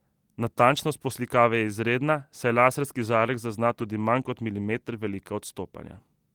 Natančnost poslikave je izredna, saj laserski žarek zazna tudi manj kot milimeter velika odstopanja.